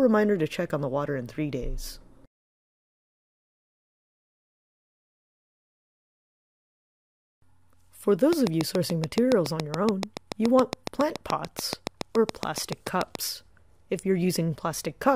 reminder to check on the water in three days. For those of you sourcing materials on your own, you want plant pots or plastic cups. If you're using plastic